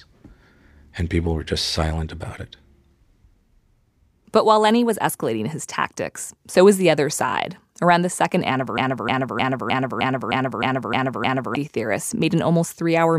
and people were just silent about it. But while Lenny was escalating his tactics, so was the other side around the second anniversary theorists made an almost three hour